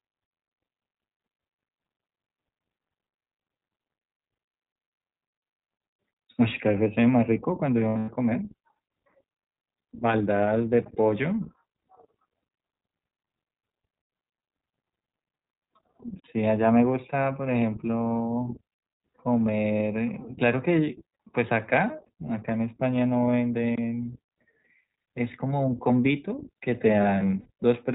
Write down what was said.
Ush, KFC más rico cuando íbamos a comer. Baldadas de pollo. Sí, allá me gusta, por ejemplo, comer. Claro que, pues acá, acá en España no venden Es como un convito que te dan dos